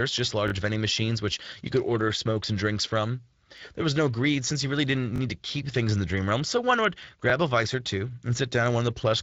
just large vending machines which you could order smokes and drinks from. There was no greed, since you really didn't need to keep things in the dream realm, so one would grab a vice or two and sit down on one of the plush